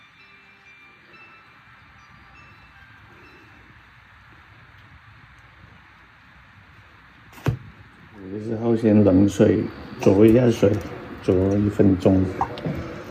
之后先冷水焯一下水，焯一分钟，